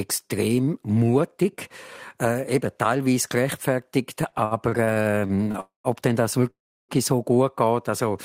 extrem mutig, äh, eben teilweise gerechtfertigt, aber ähm, ob denn das wirklich so gut geht, also